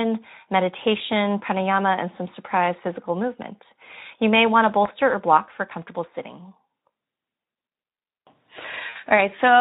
meditation, pranayama, and some surprise physical movement. You may want to bolster or block for comfortable sitting. All right,